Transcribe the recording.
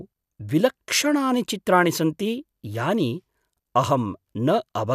विलक्षणानि चित्राणि सन्ति यानि अहम् न